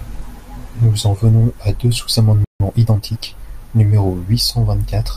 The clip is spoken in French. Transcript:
Nous en venons à deux sous-amendements identiques, numéros huit cent vingt-quatre